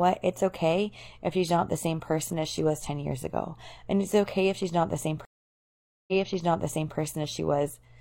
what? It's okay if she's not the same person as she was 10 years ago. And it's okay if she's not the same person as she was